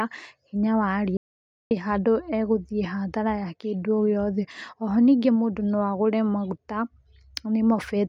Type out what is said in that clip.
hinya wa riũa handũ egũthiĩ hathara ya kĩndũ o gĩothe, o ho ningĩ mũndũ no agũre maguta nĩmo